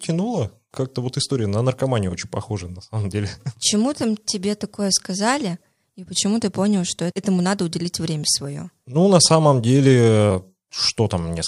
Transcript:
затянуло. Как-то вот история на наркоманию очень похожа, на самом деле. Чему там тебе такое сказали? И почему ты понял, что этому надо уделить время свое? Ну, на самом деле, что там мне